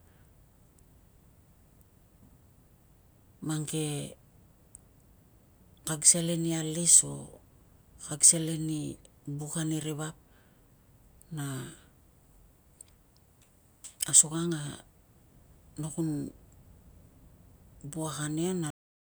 mang ke, kag selen i ali o kag selen i buk ani ri vap na asukang a no kun vuak ania na